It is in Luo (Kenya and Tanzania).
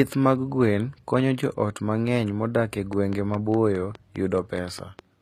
Pith mag gwen konyo joot mang'eny modak e gwenge maboyo yudo pesa.